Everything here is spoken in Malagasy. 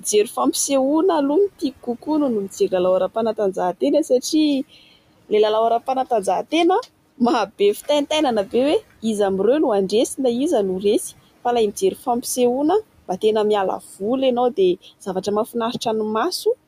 Mijery fampisehoana aloa no tiako kokoa noho ny mijery lalao ara-panatanjahantena. Satria ilay lalao ara-panatanjahantena maha-be fitaitainana be. Hoe iza amreo no handresy na iza no ho resy. Fa le mijery fampisehoana mba tena miala voly enao de zavatra mafinaritra ny maso